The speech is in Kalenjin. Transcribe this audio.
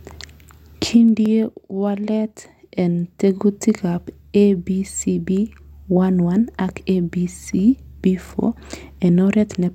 Kindie walet en tekutikab ABCB11 ak ABCB4 en oret